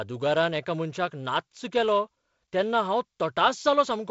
जादूगारान एका मनशाक नाच्च केलो तेन्ना हांव तटास जालों सामको!